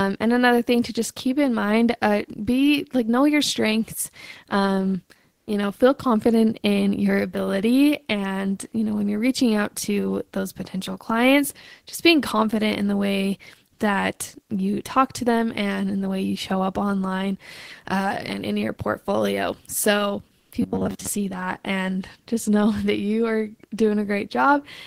Um, and another thing to just keep in mind, uh, be like know your strengths. Um, you know, feel confident in your ability. And, you know, when you're reaching out to those potential clients, just being confident in the way that you talk to them and in the way you show up online uh, and in your portfolio. So, people love to see that. And just know that you are doing a great job